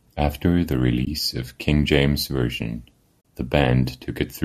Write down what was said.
After the release of "King James Version", the band took a